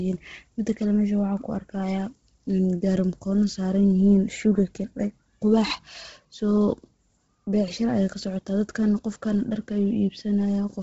midi kale meshan waxan kuarkaya gari mkono saranyihin sugarcane like quwax, so becshara ayaa kasocotah dadkana darka ayuu ibsanayaa, dadka